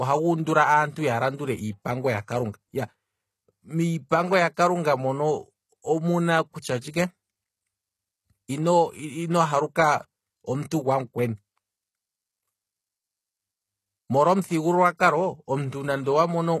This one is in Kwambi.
ohagu undula aantu ya landule iipango yakalunga, miipango yakalunga mono omuna kutya tshike, ino- ino haluka omuntu gwamukweni, molwa omuthigululwakalo omuntu nande owamono